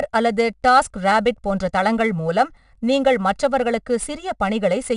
அல்லது டாஸ்க்ராபிட் போன்ற தளங்கள் மூலம், நீங்கள் மற்றவர்களுக்கு சிறிய பணிகளை